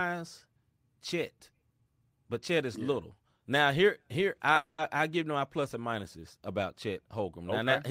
wise, Chet, but Chet is yeah. little. Now here, here I, I give my plus and minuses about Chet Holmgren. Now, okay. now